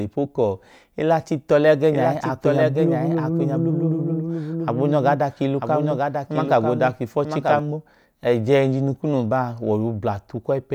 po ka, e lẹ achi tọla ẹgẹẹnya ẹẹ, a kwinya bulo, bulo, bulo. A gboo nyọ gaa daka ilu ka nmo, aman ka a gboo daka ifu ọchi ku a nmo. Ẹjẹnjinu kunu noo ba a, wẹ ọda oblatu ku ọyipẹnẹnchẹ